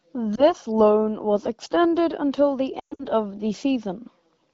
This loan was extended until the end of the season.